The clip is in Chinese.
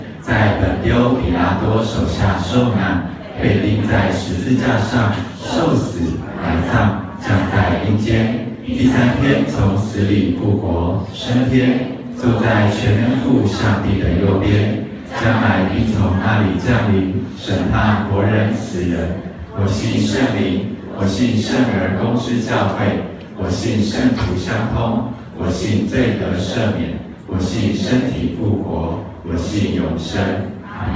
在本丢比拉多手下受难，被钉在十字架上受死、埋葬，降在阴间，第三天从死里复活，升天，坐在全能父上帝的右边。将来必从那里降临，审判活人死人。我信圣灵，我信圣而公之教诲，我信圣徒相通，我信罪得赦免，我信身体复活，我信永生。